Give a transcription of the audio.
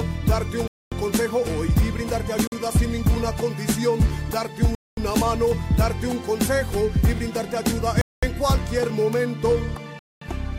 darte un consejo hoy y brindarte ayuda sin ninguna condición. Darte una mano, darte un consejo y brindarte ayuda en cualquier momento.